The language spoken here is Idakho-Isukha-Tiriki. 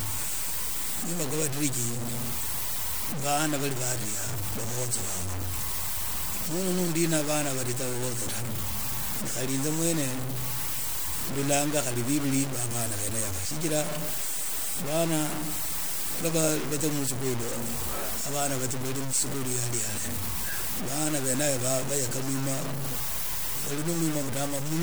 mwima khwa badiriji bolanga bana bali barhia babozo bavo nunu ndina bana barhia bobozo ta khali inze mwenne ndolanga khali biburi ba abana bene yaba shijira bana batsia musikhulu aah bana bali musikhulu ihare ihare bana bene yaba bayakha mwima bali na mwima muda…mwima